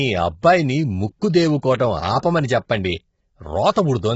అబ్బాయిని ముక్కు దేవుకోవటం ఆపమని చెప్పండి. రోత పుడుతోంది.